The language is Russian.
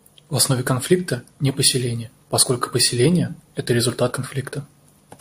В основе конфликта — не поселения, поскольку поселения — это результат конфликта.